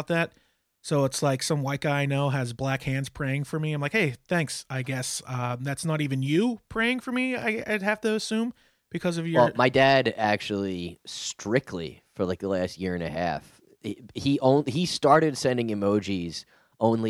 that. So it's like some white guy I know has black hands praying for me. I'm like, hey, thanks, I guess. Uh, that's not even you praying for me, I, would have to assume because of your. Well, my dad actually strictly for like the last year and a half, he he, on, he started sending emojis only